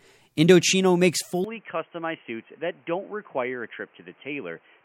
Indochino makes fully customized suits that don't require a trip to the tailor